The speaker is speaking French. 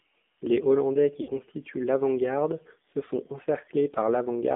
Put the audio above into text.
Les Hollandais, qui constituent l'avant-garde, se font encercler par l'avant-garde